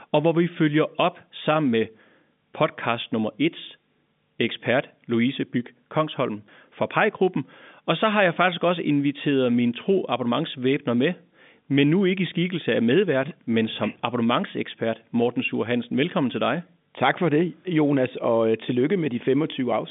Og hvor vi følger op sammen med podcast nummer 1, ekspert Louise Byg Kongsholm fra Pejgruppen. Og så har jeg faktisk også inviteret min tro abonnementsvæbner med, men nu ikke i skikkelse af medvært, men som abonnementsekspert, Morten Sur Hansen. Velkommen til dig. Tak for det, Jonas, og øh, tillykke med de 25